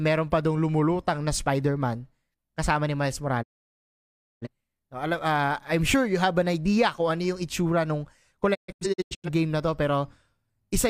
meron pa dong lumulutang na Spider-Man kasama ni Miles Morales. No, alam, uh, I'm sure you have an idea kung ano yung itsura nung collector's edition ng game na to pero isa